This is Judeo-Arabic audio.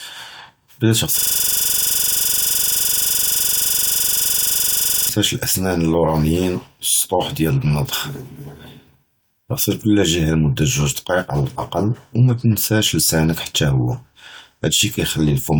בְּדָּא תְּגַסֵּל תִּנְסָא אֶל-סְנָאנְ אֶל-לוּרָאנִיִין וְאֶל-סְטוּחּוּץ דִיָּאל אֶל-מִצְ'ע, עַגְּסֵּל כְּלָא גִ'יהּ מֻדַּת גּוּג דַּקָּאִיק עַל אֶל-אَقַּל, וְלָא תִּנְסָא לְסַאנְכּ גַם הוּוּ, הַדָּא כִּיַּכְלִּי אֶל-פֻּם